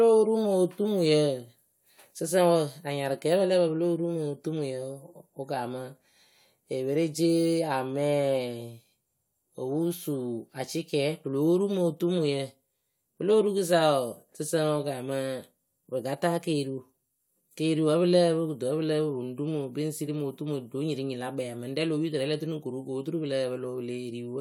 lóo ru mo tumuyǝ sɨsǝŋwǝ anyarɨkɛɛpɨ lǝ epǝ pɨlo ru motumuyǝ wɨ kaamɨ: eperecee, amɛɛ opusu, acɩkɛɛ pɨ lóo ru motumuyǝ. pɨlo orukɨsa wɔɔ sɨsǝŋ wɨ kaamɨ pɨ ka ta keriwu keriwu wǝ pɨ lǝ́ǝ pɨ kɨto wǝ pɨ lǝ́ǝ pɨŋ rumɨ pɨŋ siri motumui ɖo nyiriŋnyi la kpɛ mɨŋ rɛ lo yu tɨrɛ lǝ tɨnɨ rɨ koru ko oturu pɨ lǝ́ǝ pɨlɨ